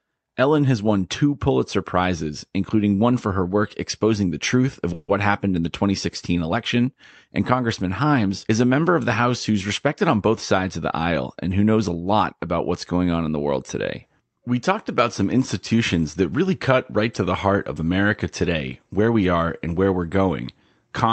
Ellen has won two Pulitzer Prizes, including one for her work exposing the truth of what happened in the 2016 election. And Congressman Himes is a member of the House who's respected on both sides of the aisle and who knows a lot about what's going on in the world today. We talked about some institutions that really cut right to the heart of America today, where we are and where we're going